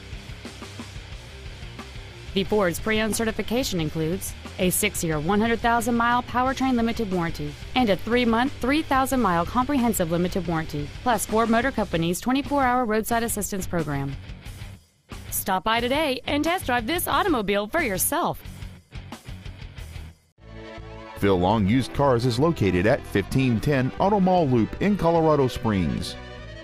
The Ford's pre owned certification includes a six year 100,000 mile powertrain limited warranty and a three month 3,000 mile comprehensive limited warranty, plus Ford Motor Company's 24 hour roadside assistance program. Stop by today and test drive this automobile for yourself. Phil Long Used Cars is located at 1510 Auto Mall Loop in Colorado Springs.